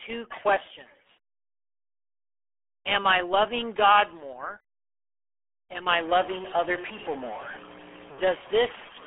two questions Am I loving God more? Am I loving other people more? does this